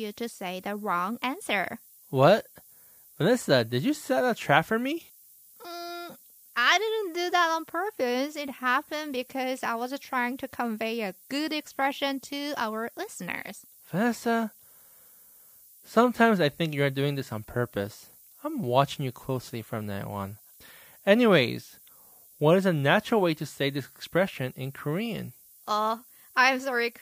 you to say the wrong answer. What? Melissa, did you set a trap for me? I didn't do that on purpose. It happened because I was trying to convey a good expression to our listeners. Vanessa, sometimes I think you're doing this on purpose. I'm watching you closely from now on. Anyways, what is a natural way to say this expression in Korean? Oh, I'm sorry,